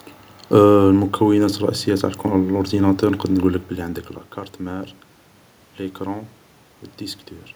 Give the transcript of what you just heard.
المكونات الرئيسية تاع كوم لورديناتور نقد نقولك بلي عندك لا كارت مار ليكرون و ديسك دور,